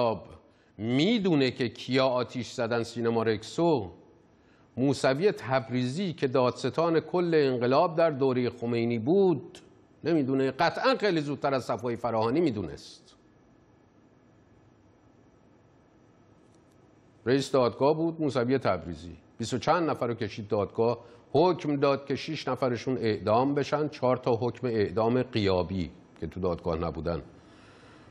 میدونه که کیا آتیش زدن سینما رکسو موسوی تبریزی که دادستان کل انقلاب در دوره خمینی بود نمیدونه قطعا خیلی زودتر از صفای فراهانی میدونست رئیس دادگاه بود موسوی تبریزی بیست و چند نفر رو کشید دادگاه حکم داد که شیش نفرشون اعدام بشن چهار تا حکم اعدام قیابی که تو دادگاه نبودن